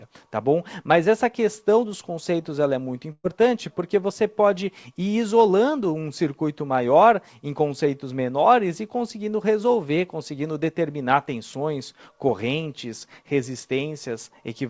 tá bom? Mas essa questão dos conceitos ela é muito importante porque você pode ir isolando um circuito maior em conceitos menores e conseguindo resolver, conseguindo determinar tensões, correntes, resistências